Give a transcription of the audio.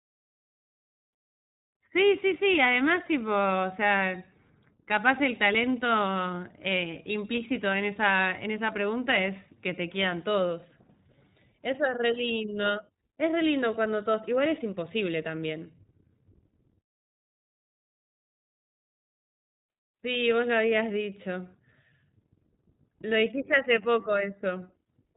Sí, sí, sí. Además, tipo, o sea, capaz el talento eh, implícito en esa, en esa pregunta es que te quieran todos. Eso es re lindo. Es re lindo cuando todos. Igual es imposible también. Sí, vos lo habías dicho. Lo dijiste hace poco eso.